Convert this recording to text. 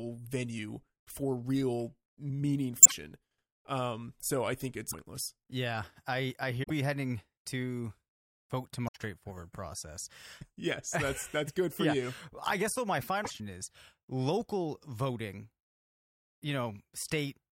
venue for real meaningful conversation um so i think it's pointless yeah i i hear be heading to vote tomorrow straightforward process yes that's that's good for yeah. you i guess though my final question is local voting you know state